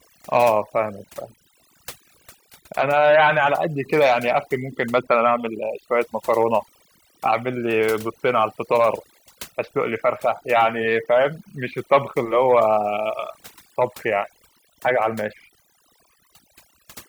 اه فاهم انا يعني على قد كده يعني يا اخي ممكن مثلا اعمل شويه مكرونه اعمل لي بيضتين على الفطار اسلق لي فرخه يعني فاهم مش الطبخ اللي هو طبخ يعني حاجه على الماشي